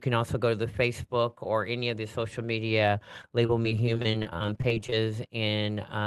can also go to the Facebook or any of the social media label me human um, pages and.